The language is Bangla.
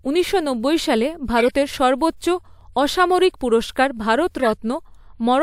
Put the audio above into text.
ঊনিশশো নব্বই সালে ভারতের সর্বোচ্চ অসামরিক পুরস্কার ভারতরত্ন,